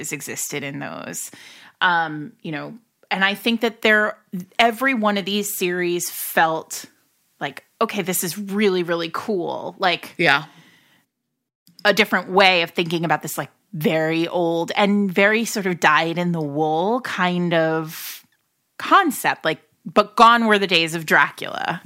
existed in those. Um, you know, and I think that there every one of these series felt like okay, this is really really cool. Like yeah, a different way of thinking about this like very old and very sort of dyed in the wool kind of concept like but gone were the days of Dracula.